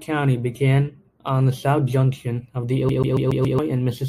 County began on the south junction of the Illinois and